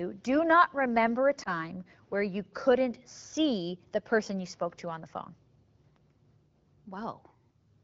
do not remember a time where you couldn't see the person you spoke to on the phone. Wow.